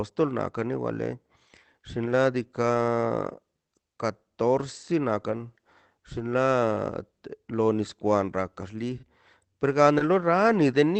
to lna kani waḻe xllin ḻa diikaꞌ katorce nakan xllin ḻa ḻoo nis kwan rrakasli per gaṉi ḻo rani de